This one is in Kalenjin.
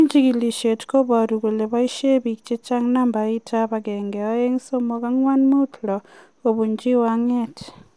chikilisiet kobaru kole boisien piik chechang nambait ab 123456 kobunji wungat